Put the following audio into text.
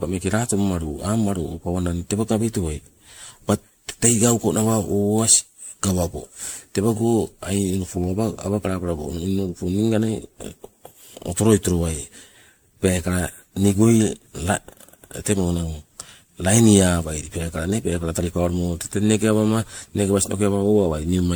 meeke latong malu, ammalu o pawa nawii tewa gawei towai, but ei gaukonawa o owas gawago tewago ai inulupo awa kalapalago inulupo ning ga nai otoloi tolowai, peekala nigoi la- temo enang lainiawai peekala nee peekala talipawalumo tete inne gawama inne gawastoko awa owawai niumai